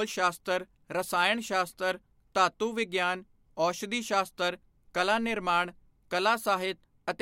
ਸ਼ਾਸਤਰ ਰਸਾਇਣ ਸ਼ਾਸਤਰ ਧਾਤੂ ਵਿਗਿਆਨ ਔਸ਼ਧੀ ਸ਼ਾਸਤਰ ਕਲਾ ਨਿਰਮਾਣ ਕਲਾ ਸਾਹਿਤ ਅਤੇ